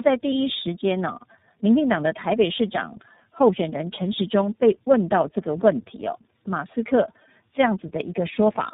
在第一时间呢，民进党的台北市长。候选人陈时中被问到这个问题哦，马斯克这样子的一个说法，